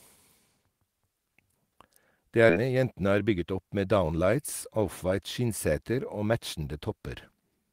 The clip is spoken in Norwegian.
Det er jentene har bygget opp med downlights, offwhite skinnseter og matchende topper.